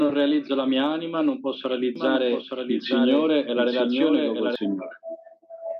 non realizzo la mia anima, non posso realizzare il Signore e la relazione che ho col Signore.